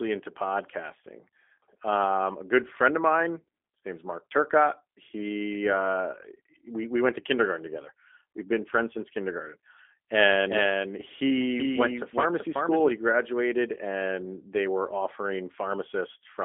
into podcasting. Um, a good friend of mine, his name's Mark Turcott. He uh, we we went to kindergarten together. We've been friends since kindergarten, and he went to pharmacy school. He graduated, and they were offering pharmacists